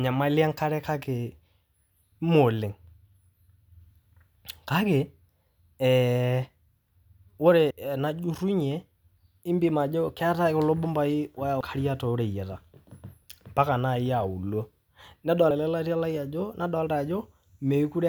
enyamali emkare kake mee oleng, kake enajurrunye impim ajo keatae kulo bumbaii looyau inkariak too reyieta empaka naii aulo, nadolita ale latia lai ajoo mekure